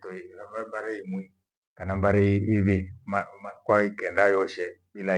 tuivambare imwi kana mbare hivi kwa ikenda yoshe bila